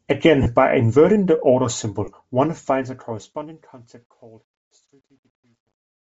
Again, by inverting the order symbol, one finds a corresponding concept called strictly decreasing.